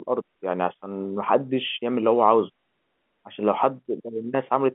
الأرض يعني عشان محدش يعمل اللي هو عاوزه عشان لو حد لو الناس عملت